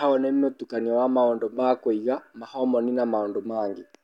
nĩ mũtukanio wa maũndũ ma kũiga, mahormoni, na maũndũ mangĩ.